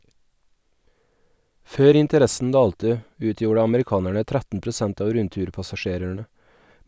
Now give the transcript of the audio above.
Før interessen dalte , utgjorde amerikanerne 13 prosent av rundturpassasjerene,